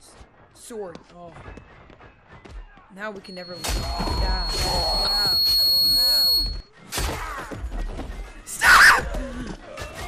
sword. Oh. Now we can never leave. Okay.